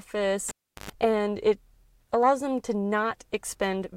surface, and it allows them to not expend